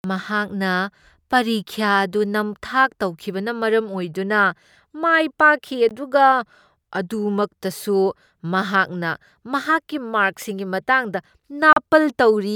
ꯃꯍꯥꯛꯅ ꯄꯔꯤꯈ꯭ꯌꯥ ꯑꯗꯨ ꯅꯝꯊꯥꯛ ꯇꯧꯈꯤꯕꯅ ꯃꯔꯝ ꯑꯣꯏꯗꯨꯅ ꯃꯥꯏ ꯄꯥꯛꯈꯤ ꯑꯗꯨꯒ ꯃꯗꯨꯃꯛꯇꯁꯨ ꯃꯍꯥꯛꯅ ꯃꯍꯥꯛꯀꯤ ꯃꯥꯔꯛꯁꯤꯡꯒꯤ ꯃꯇꯥꯡꯗ ꯅꯥꯄꯜ ꯇꯧꯔꯤꯌꯦ꯫